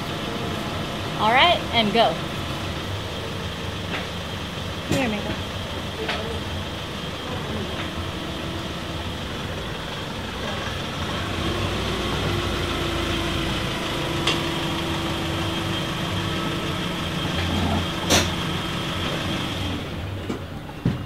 All right, and go.